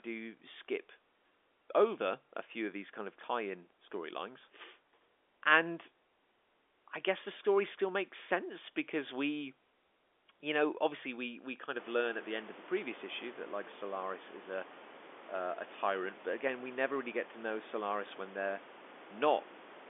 do skip over a few of these kind of tie-in storylines, and I guess the story still makes sense because we, you know, obviously we we kind of learn at the end of the previous issue that like Solaris is a uh, a tyrant, but again we never really get to know Solaris when they're not